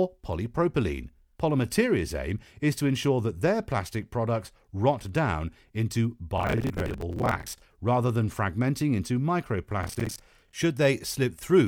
polypropylene. Polymateria's aim is to ensure that their plastic products rot down into biodegradable wax rather than fragmenting into microplastics should they slip through